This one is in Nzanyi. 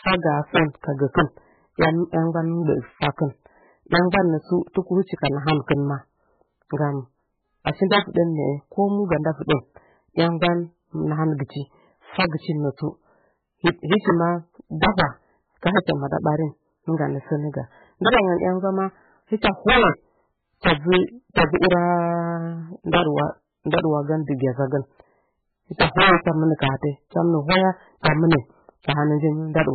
faga sən ka gəkɨn iyayamgban mɨ mgbə'ə fakɨn iyammgban nətsu tuku hɨchi ka nahankɨn ma gam achi nda vɨɗən nəə komu ga nda vɨɗən yammgban nahan gɨchi fagɨchi nətsuni hɨchi ma gbahwa kachɨha maɗa ɓarin nɨgganə sənə ga ndɨɗangən iyammgbama hɨch hoye hɨcha dzɨ hɨcha dzɨ ura ndaɗɨwa ndadɨwagəan dɨ gyazagən hɨcha hoye hɨcha mɨnə kahatə hɨcha mɨna hwaya hɨcha mɨnə kahanə nji